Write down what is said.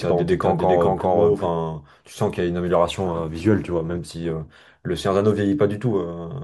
par contre. C'est que t'as des décors encore euh, plus beaux. Enfin, tu sens qu'il y a une amélioration euh, visuelle, tu vois, même si euh, le Cerzano vieillit pas du tout. euh,